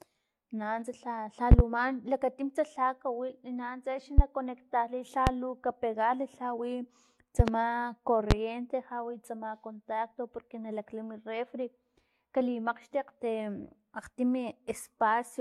nanuntsa lha- lhalu man lakatimtsa lha kawil nanuntsa axni na conectarliy lhalu ka pegarli lha wi tsama corriente lhawi tsama contacto porque na lakla mi refri kalimakgxtakgte akgtim espacio